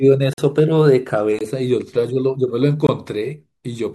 en eso, pero de cabeza, y yo, otra vez yo, lo- yo me lo encontré y yo